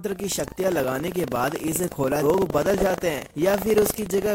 मंत्र की शक्तियाँ लगाने के बाद इसे खोला डॉग बदल जाते हैं या फिर उसकी जगह